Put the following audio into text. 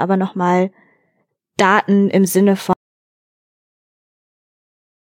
aber nochmal Daten im Sinne von